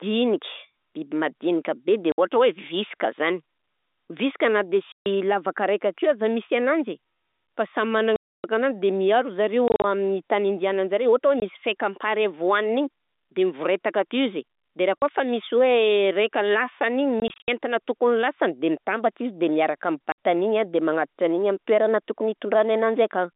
madiniky, biby madinika be de ôhatra hoe visika zany, visika na de sy lavaka raika ake vô misy ananjy fa samy managny lavakananjy de miaro zareo ami tany andiananjareo, ôhatra hoe misy faikam-pary avy hoanigny igny, de mivoretaka akeo izy, de raha kôfa misy hoe raika lasany igny misy entagna tokony lasany de mitambatra izy de miaraka mibata an'igny an de magnatitra an'igny an ami toeragna tokony itondrany ananjy akany.